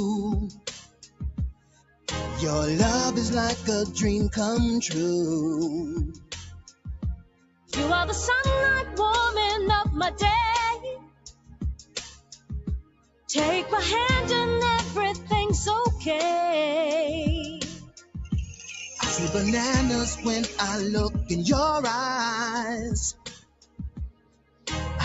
Your love is like a dream come true. You are the sunlight warming up my day. Take my hand and everything's okay. I see bananas when I look in your eyes.